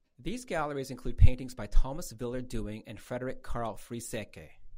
These galleries include paintings by Thomas Wilmer Dewing and Frederick Carl Frieseke.